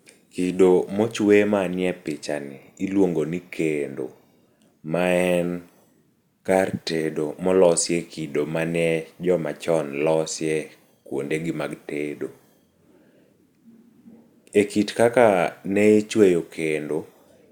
Kido mochwe manie pichani iluongi ni kendo ma en kar tedo molosi e kido mane jomachon losie kuondegi mag tedo.E kit kaka ne ichweyo kendo,